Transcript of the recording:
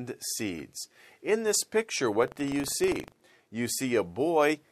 seeds. In this picture, what do you see? You see a boy,